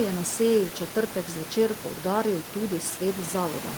je na seji v četrtek zvečer poudaril tudi svet zavoda.